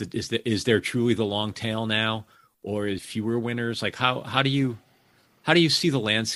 it is the, is there truly the long tail now, or is fewer winners? Like how how do you how do you see the landscape?